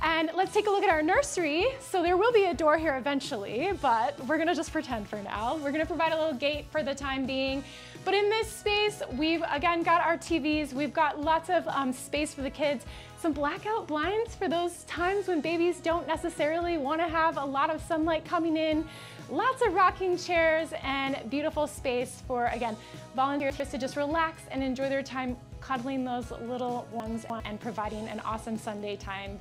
And let's take a look at our nursery. So there will be a door here eventually, but we're gonna just pretend for now. We're gonna provide a little gate for the time being. But in this space, we've again got our TVs, we've got lots of um, space for the kids, some blackout blinds for those times when babies don't necessarily wanna have a lot of sunlight coming in, lots of rocking chairs and beautiful space for, again, volunteers to just relax and enjoy their time cuddling those little ones and providing an awesome Sunday time